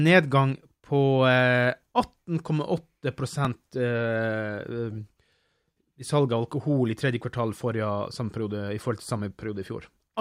nedgang på eh, 18,8 eh, i salget av alkohol i tredje kvartal forrige samme periode, i forhold til samme periode i fjor.